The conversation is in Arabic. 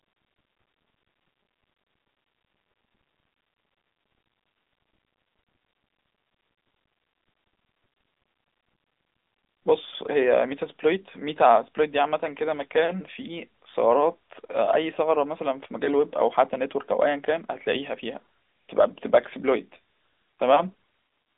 بص هي ميتا سبلويت ميتا سبلويت دي عامة كده مكان فيه ثغرات آه، أي ثغرة مثلا في مجال ويب أو حتى نتورك أو أيا كان هتلاقيها فيها تبقى بتبقى اكسبلويت تمام